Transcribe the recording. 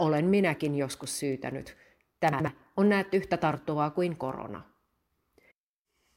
olen minäkin joskus syytänyt. Tämä on näet yhtä tarttuvaa kuin korona.